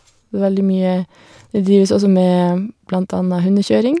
veldig mye Det drives også med blant anna hundekjøring.